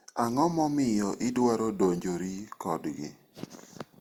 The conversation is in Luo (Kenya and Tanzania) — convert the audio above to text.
Ang'o momiyo idwaro donjori kodgi?